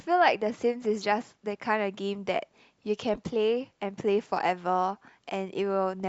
feel like the Sims is just the kind of game that you can play and play forever and it will